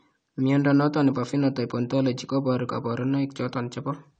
Mnyondo noton nebo Phenotype Ontology koboru kabarunaik choton chebo